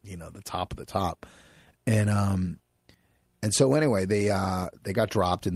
you know, the top of the top. And, um, and so anyway, they, uh, they got dropped. And